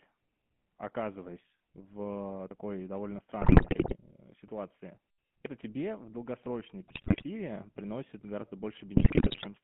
оказываясь в такой довольно странной э, ситуации, это тебе в долгосрочной перспективе приносит гораздо больше бенефитов, чем